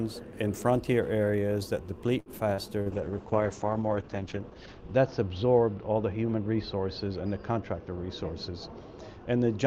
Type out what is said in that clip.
in frontier areas that deplete faster, that require far more attention. That's absorbed all the human resources and the contractor resources. And the